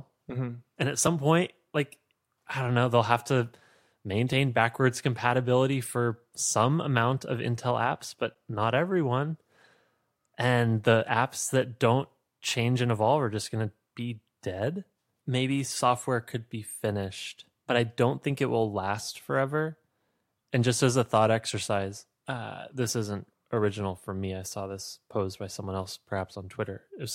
Mm-hmm. And at some point, like, I don't know, they'll have to maintain backwards compatibility for some amount of Intel apps, but not everyone. And the apps that don't change and evolve are just going to be dead. Maybe software could be finished but I don't think it will last forever. And just as a thought exercise, uh, this isn't original for me. I saw this posed by someone else, perhaps on Twitter. It was